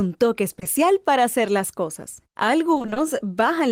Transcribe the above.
un toque especial para hacer las cosas. Algunos bajan